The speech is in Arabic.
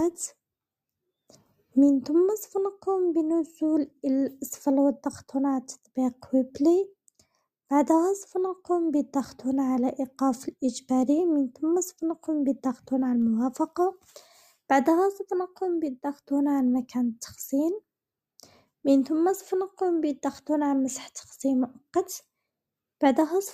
من ثم سنقوم بالنزول إلى الأسفل والضغط على تطبيق ويبلي، بعدها سنقوم بالضغط على إيقاف الإجباري من ثم سنقوم بالضغط على الموافقة. بعدها سوف نقوم بالضغط هنا على مكان التخزين من ثم سوف نقوم بالضغط هنا على مسح تخزين مؤقت بعدها